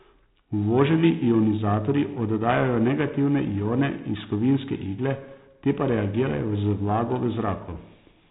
Uvoženi ionizatorji oddajajo negativne ione iz kovinske igle, te pa reagirajo z vlago v zraku.